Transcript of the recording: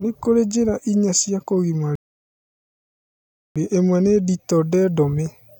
Nikũrĩ njĩra inya cia kũgimario ĩmwe nĩ ditordedomy